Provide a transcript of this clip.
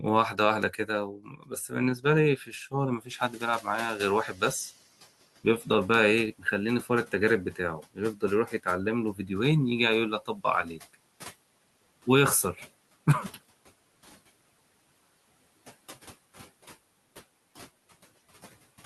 واحده واحده كده و... بس بالنسبه لي في الشغل مفيش حد بيلعب معايا غير واحد بس بيفضل بقى ايه مخليني فار التجارب بتاعه يفضل يروح يتعلم له فيديوهين يجي يقول لي اطبق عليك ويخسر